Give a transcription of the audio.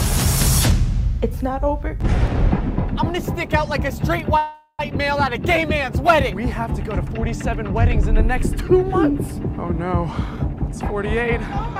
it's not over. I'm gonna stick out like a straight white male at a gay man's wedding. We have to go to 47 weddings in the next two months. Oh no, it's 48. Oh my